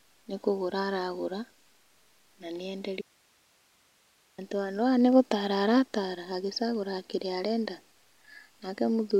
nĩkũgũra aragũra na nĩenderwa nĩtũrona nĩgũtara aratara agĩcagũraga kĩrĩa arenda, nake mũthuri